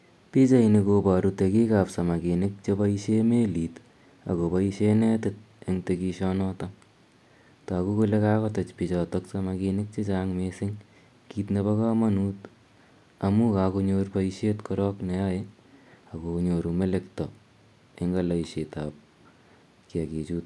Pichaini koparu tegik sp sakiminik che paishe melit ak kopaishe netit eng tekishanoton. Tagu kole kakotech pik samakinik che chang' missing' kiit nepa kamanut amu kakonyor poishet korok ne yae ak konyoru melekta eng' aldaishet ap kiakichutok.